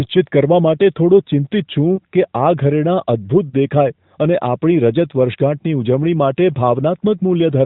સુનિશ્ચિત કરવા માટે થોડો ચિંતિત છું કે આ ઘરેણાં અદ્ભુત દેખાય અને આપણી રજત વર્ષગાંઠની ઉજવણી માટે ભાવનાત્મક મૂલ્ય